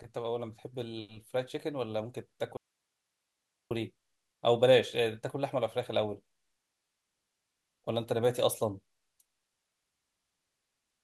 انت بقى. اولا بتحب الفرايد تشيكن ولا ممكن تاكل سوري او بلاش آه، تاكل لحمه ولا فراخ الاول ولا انت نباتي اصلا